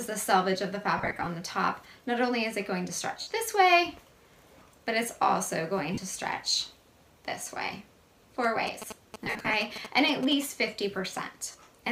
is the selvage of the fabric on the top, not only is it going to stretch this way, but it's also going to stretch this way, four ways, okay? And at least 50%.